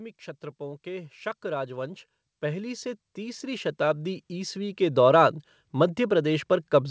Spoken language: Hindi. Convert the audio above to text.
क्षत्रपों के शक राजवंश पहली से तीसरी शताब्दी ईस्वी के दौरान मध्य प्रदेश पर कब्ज़ा